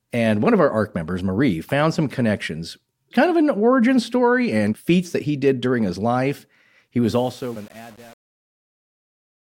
And one of our ARC members, Marie, found some connections, kind of an origin story and feats that he did during his life he was also an adept, a prodigy. Yes.